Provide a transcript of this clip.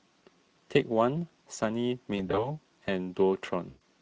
Take one Sunny Meadow and Dualtron